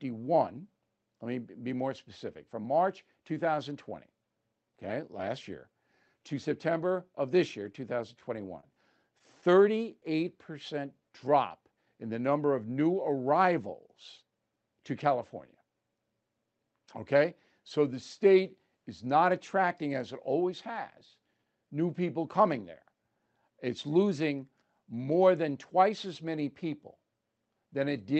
let me be more specific. From March 2020, okay, last year, to September of this year, 2021, 38% drop in the number of new arrivals to California. Okay? So the state is not attracting, as it always has, new people coming there. It's losing more than twice as many people than it